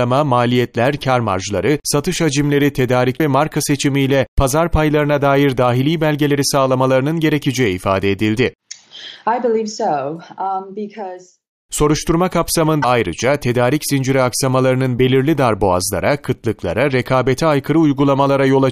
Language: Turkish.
maliyetler, kar marjları, satış hacimleri, tedarikçi ve marka seçimiyle pazar paylarına dair dahili belgeleri sağlamalarının gerekeceği ifade edildi. I believe so, um, because Soruşturma kapsamında ayrıca tedarik zinciri aksamalarının belirli darboğazlara, kıtlıklara, rekabete aykırı uygulamalara yol